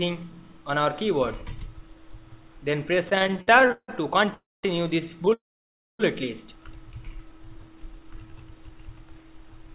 on our keyboard. Then press enter to continue this bullet list.